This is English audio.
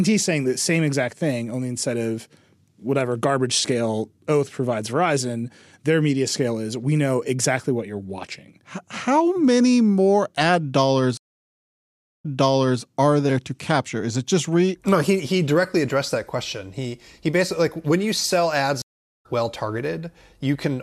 saying the same exact thing, only instead of whatever garbage scale Oath provides Verizon, their media scale is we know exactly what you're watching. How many more ad dollars are there to capture? Is it just re? No, he he directly addressed that question. He he basically like when you sell ads well targeted, you can